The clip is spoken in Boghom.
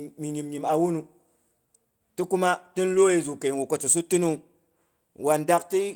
nyim nyim a wunu. Ta kama tin loyoi zu keigu ko ti zutina wu. Wan dak ti